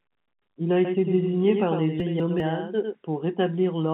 Il a été désigné par les Omeyyades pour rétablir